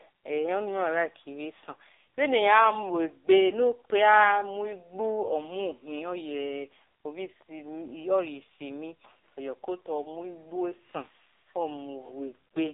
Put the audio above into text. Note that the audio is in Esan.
agha-muegbie eno-kpia oni men mama like bhe esan bhe-ne yan muegbe eno-kpia oyi simi omu-egbu esan omu-yor